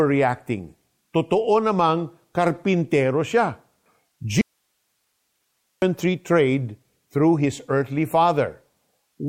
overreacting. Totoo namang karpintero siya. Jesus carpentry trade through his earthly father.